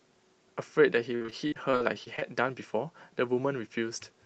afraid that he would hit her like he had done before the woman refused